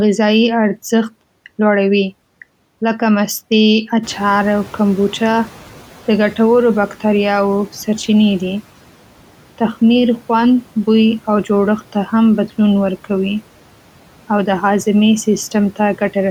غذایي ارزښت لوړوي. لکه مستې، اچار، او کمبوچا د ګټورو بکتریاوو سرچینې دي. تخمیر خوند، بوی او جوړښت ته هم بدلون ورکوي او د هاضمې سیستم ته ګټه